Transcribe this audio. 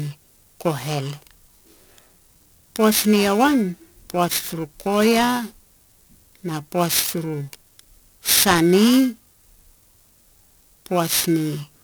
kohel. Poaj ni yowan, poaj turu choir, na poaj turu sani, poaj ni